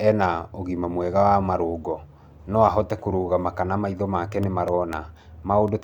ena ũgima mwega wa marũngo, no ahote kũrũgama kana maitho make nĩmarona maũndũ